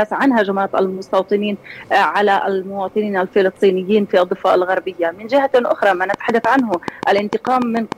عن هجمات المستوطنين آه، على المواطنين الفلسطينيين في الضفة الغربية من جهة أخرى ما نتحدث عنه الانتقام من